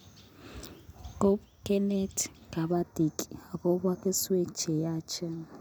Kop kenet kapatik akopo keswek che yachen